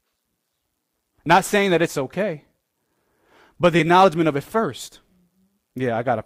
Not saying that it's okay, but the acknowledgement of it first. Yeah, I got a